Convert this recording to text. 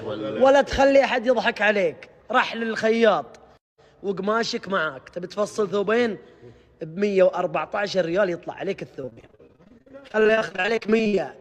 والله ولا تخلي احد يضحك عليك راح للخياط وقماشك معاك تبي تفصل ثوبين ب 114 ريال يطلع عليك الثوبين خله ياخذ عليك 100